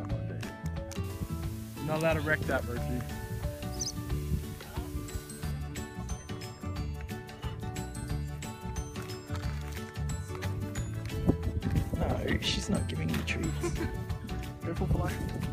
like that. Not allowed to wreck that, Murphy. she's not giving me treats. Careful, Flash.